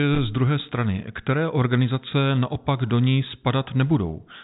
z druhé strany. Které organizace naopak do ní spadat nebudou?